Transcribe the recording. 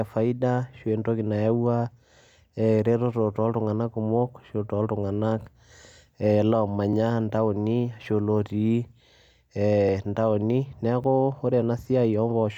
efaida ashu entoki naaua eretotot tooltunganak kumok. ashu toooltunganak omanya intaoni, ashu ilootii intaoni. neku ore ena siai oo mpoosho